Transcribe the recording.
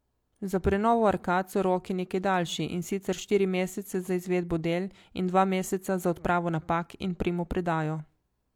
Za prenovo arkad so roki nekaj daljši, in sicer štiri mesece za izvedbo del in dva meseca za odpravo napak in primopredajo.